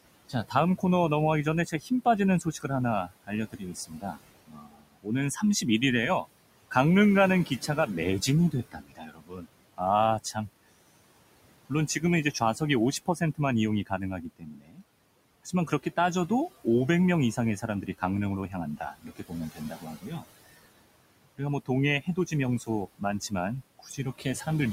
자, 다음 코너 넘어가기 전에 제가 힘 빠지는 소식을 하나 알려드리겠습니다. 아, 오는 31일에요. 강릉 가는 기차가 매진이 됐답니다, 여러분. 아, 참. 물론 지금은 이제 좌석이 50%만 이용이 가능하기 때문에. 하지만 그렇게 따져도 500명 이상의 사람들이 강릉으로 향한다. 이렇게 보면 된다고 하고요. 우리가 뭐 동해 해돋이 명소 많지만 굳이 이렇게 사람들